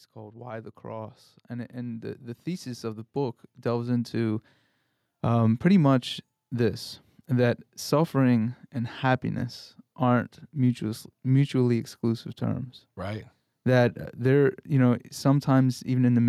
called Why the Cross. And and the, the thesis of the book delves into um, pretty much this that suffering and happiness aren't mutual, mutually exclusive terms. Right. That uh, there, you know, sometimes even in the